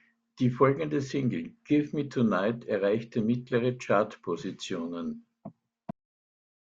Die folgende Single "Give Me Tonight" erreichte mittlere Chartpositionen.